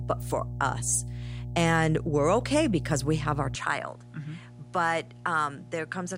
but for us. And we're okay because we have our child. Mm-hmm. But um, there comes a